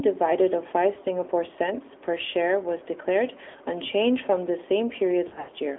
dividend of five Singapore cents per share was declared unchanged from the same period last year